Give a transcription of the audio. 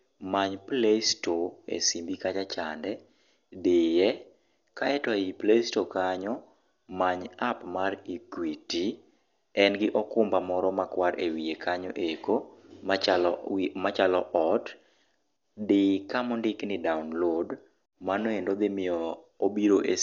many playstore e simbi kacha chande diye kaeto e playstore kanyo many app mar equity en gi okumba moro makwar ewi kanyo eko machalo ot di kama ondik ni download mano ero dhi miyo obiro e